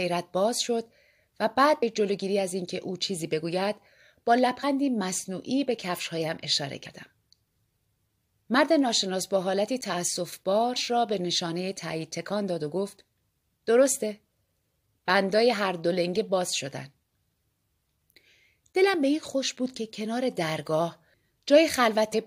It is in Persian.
حیرت باز شد و بعد جلوگیری از اینکه او چیزی بگوید با لبخندی مصنوعی به کفشهایم اشاره کردم. مرد ناشناس با حالتی تأصف بار سرش را به نشانه تایید تکان داد و گفت درسته؟ بندای هر دو باز شدن. دلم به این خوش بود که کنار درگاه جای خلوتتری